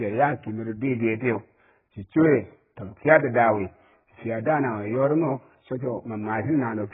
chiya ya kemero dwi dwiye tiyeu chinchoye to fiyati da wi chi fiya da naweu yorimok chocho mamacinen nanghe do